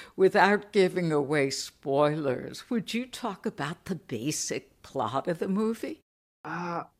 without giving away spoilers, would you talk about the basic plot of the movie? Uh,